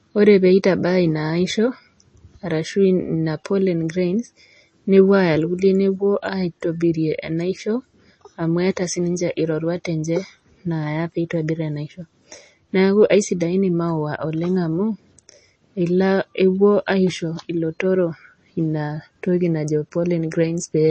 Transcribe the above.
ore peitabaya ina aisho arashu ina pollen grains newuo aaya ilkulie nepuo aitobirie enaisho amu eeta sininche iroruat enche naaya peitobiru enaisho neaku aisidain imaua oleng amu elo epuo aisho ilotoro ina toki najo pollen grains pee